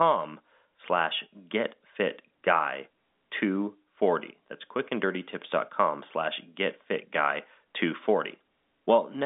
slash getfitguy240. That's quickanddirtytips.com slash getfitguy240. Well,